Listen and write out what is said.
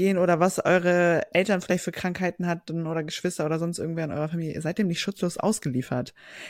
Gen oder was eure Eltern vielleicht für Krankheiten hatten oder Geschwister oder sonst irgendwer in eurer Familie, ihr seid dem nicht schutzlos ausgeliefert.